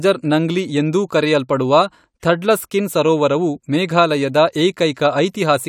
ಸಜರ್ ನಂಗ್ಲಿ ಎಂದೂ ಕರೆಯಲ್ಪಡುವ ಥಡ್ಲಸ್ಕಿನ್ ಸರೋವರವು ಮೇಘಾಲಯದ ಏಕೈಕ ಐತಿಹಾಸಿಕ